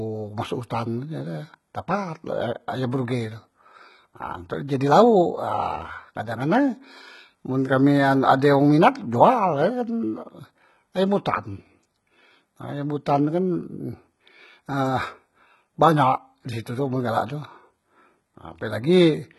kilo masok utan tu kan dapat ayam bruge tu, ha untok jadi laok ha kadang- kadang men kami an ade wong minat jual, ayam utan, ayam utan tu kan eh banyak disitu tu men galak tu, nah apelagi.